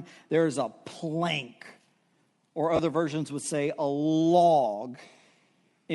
there is a plank, or other versions would say a log